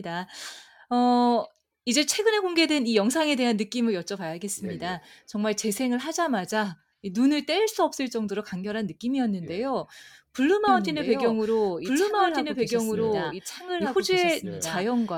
어, 이제 최근에 공개된 이 영상에 대한 느낌을 여쭤봐야겠습니다. 네네. 네. 정말 재생을 하자마자 눈을 뗄 수 없을 정도로 강렬한 느낌이었는데요. 네. 블루마운틴을 배경으로 이 창을 하고 계셨습니다. 네. 이 호주의 자연과